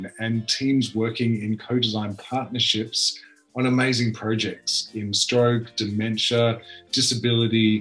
and teams working in co design partnerships on amazing projects in stroke, dementia, disability,